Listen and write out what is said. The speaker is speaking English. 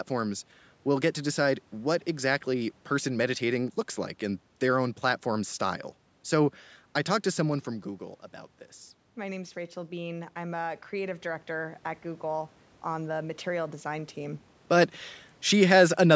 platforms will get to decide what exactly person meditating looks like, and their own platform style. So I talked to someone from Google about this. My name's Rachel Been. I'm a creative director at Google on the material design team. But she has another